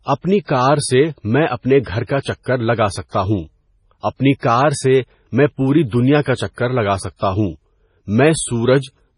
اپنی کار سے میں اپنے گھر کا چکّر لگا سکتا ہوں اپنی کار سے میں پوری دنیا کا چکّر لگا سکتا ہوں میں سورج،